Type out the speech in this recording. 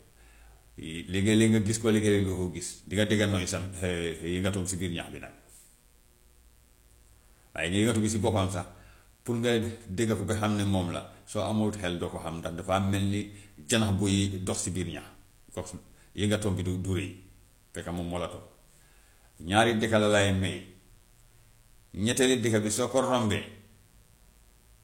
léegi léeg nga gis ko, léegi léeg doo ko gis dinga dégg am yëngatoom si biir ñax bi nag waaye yëngatu bi si boppam sax pour nga dégg ko ba xam ne moom la soo amut xel doo ko xam ndax dafaa mel ni janax buy dox si biir ñax kooku yëngatoom bi du du rëy fekk moom moo la topp. Ñaari dëkka la lay may ñetteeli dëkka bi soo ko rombee